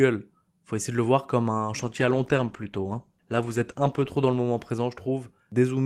gueule. Faut essayer de le voir comme un chantier à long terme plutôt. Hein. Là, vous êtes un peu trop dans le moment présent, je trouve. Dézoomez